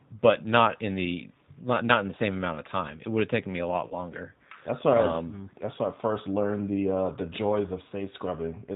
but not in the not not in the same amount of time. It would have taken me a lot longer. That's why um, I, that's why I first learned the uh, the joys of save scumming is